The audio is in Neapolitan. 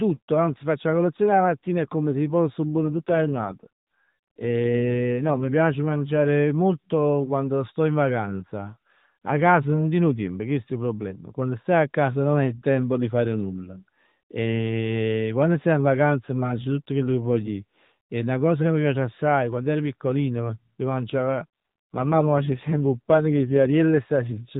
tutto. Anzi faccio 'a colazione la mattina, è come si pò sto buon tutt 'a jurnat. No mi piace mangiare molto quando sto in vacanza, 'a casa nun tien 'o tiemp chest è 'o problem. Quando stai a casa non hai il tempo di fare nulla. Quando stai in vacanza mangi tutt chell che vogl ij. E 'na cosa ca m' piace assaje 'e quann er piccolin. Ij mangiav, mammà m' facev semp 'o pane cu 'e friariell e sasicc,